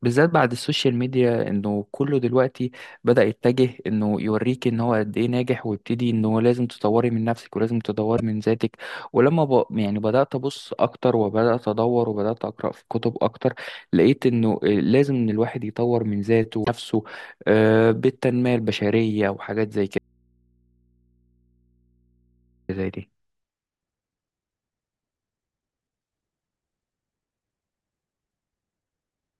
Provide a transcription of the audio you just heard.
بالذات بعد السوشيال ميديا انه كله دلوقتي بدا يتجه انه يوريك ان هو قد ايه ناجح ويبتدي انه لازم تطوري من نفسك ولازم تدوري من ذاتك ولما ب... يعني بدات ابص اكتر وبدات ادور وبدات اقرا في كتب اكتر لقيت انه آه، لازم إن الواحد يطور من ذاته نفسه آه، بالتنمية البشرية وحاجات زي كده اللي زي دي